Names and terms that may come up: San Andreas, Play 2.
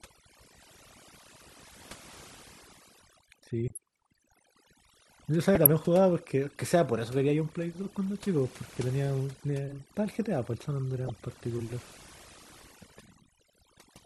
Sí. Yo sabía, también jugaba porque, que sea, por eso quería yo un Play 2 cuando chico, porque tenía, un- tenía tal GTA, por el San Andreas en particular.